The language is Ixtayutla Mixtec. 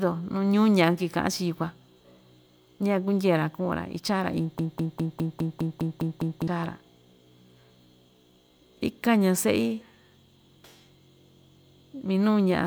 ñuu ñanki kaꞌa‑chi yukuan ña ikundyee‑ra kuꞌu‑ra ichaꞌa‑ra iin ina‑chaa‑ra ikaña seꞌi minuu ñaꞌa